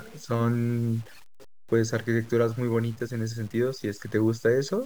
son pues arquitecturas muy bonitas en ese sentido, si es que te gusta eso.